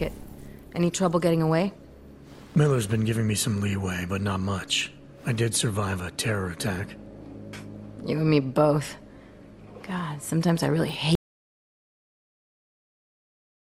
it. Any trouble getting away? Miller's been giving me some leeway, but not much. I did survive a terror attack. You and me both. God, sometimes I really hate